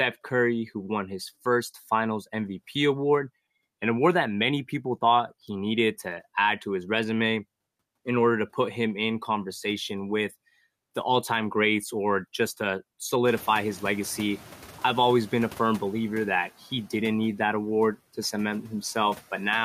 Curry, who won his first finals MVP award, an award that many people thought he needed to add to his resume in order to put him in conversation with the all time greats or just to solidify his legacy. I've always been a firm believer that he didn't need that award to cement himself, but now,